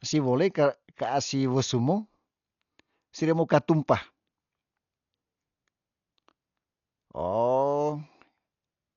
siwolei kar kaasi wesumo siri moka tumpah oh